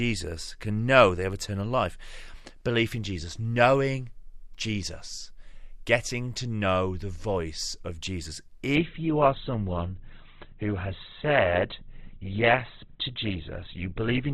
Jesus can know they have eternal life. Belief in Jesus, knowing Jesus, getting to know the voice of Jesus. If you are someone who has said yes to Jesus, you believe in